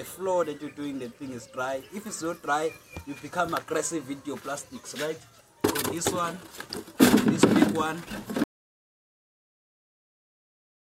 floor that you're doing the thing is dry. If it's not dry, you become aggressive with your plastics, right? this one this big one